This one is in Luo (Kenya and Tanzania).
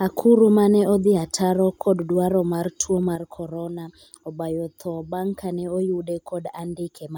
akuru 'mane odhi ataro kod dwaro mar tuo mar korona obayo tho bang' kane oyude kod andike ma